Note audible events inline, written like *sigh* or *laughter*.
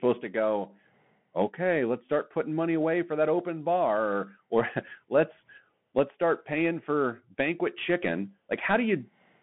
supposed to go, okay, let's start putting money away for that open bar, or or *laughs* let's let's start paying for banquet chicken? Like, how do you